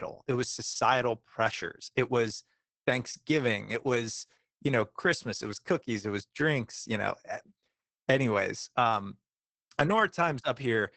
it was societal pressures it was thanksgiving it was you know christmas it was cookies it was drinks you know anyways um i know our time's up here